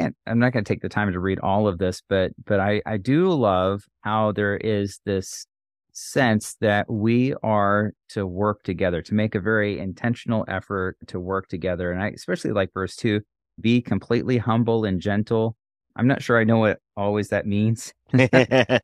can't I'm not gonna take the time to read all of this, but but I, I do love how there is this sense that we are to work together, to make a very intentional effort to work together. And I especially like verse two, be completely humble and gentle I'm not sure I know what always that means.